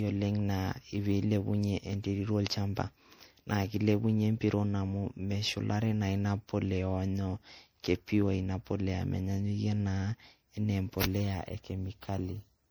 oleng' naa piilepunye enterit olchamba naake ilepunye embiron amu meshulare naa ina polea onyoo ke pure ina polea menyanyuke naa enee embolea e kemikali.